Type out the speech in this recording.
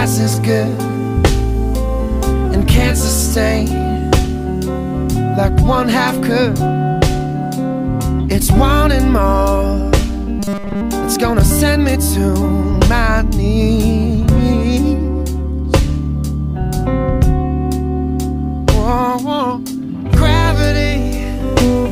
as good, and can't sustain like one half could. It's wanting more, it's gonna send me to my knees.